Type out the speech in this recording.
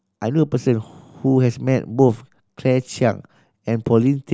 I know a person who has met both Claire Chiang and Paulin